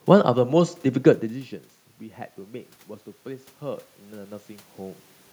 one of the most difficult decisions we had to make was to place her in a nursing home